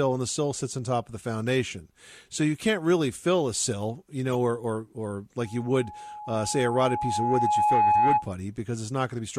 and the sill sits on top of the foundation. So you can't really fill a sill, you know, or, or, or like you would, uh, say, a rotted piece of wood that you filled with wood putty because it's not going to be